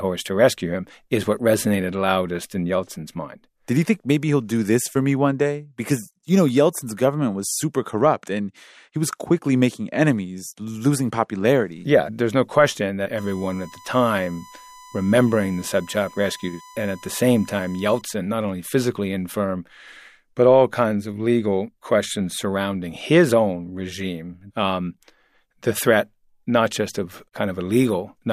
horse to rescue him is what resonated loudest in Yeltsin's mind. Did he think maybe he'll do this for me one day? Because you know, Yeltsin's government was super corrupt and he was quickly making enemies, losing popularity. Yeah, there's no question that everyone at the time remembering the Sobchak rescue. And at the same time, Yeltsin, not only physically infirm, but all kinds of legal questions surrounding his own regime. Um, the threat, not just of kind of a legal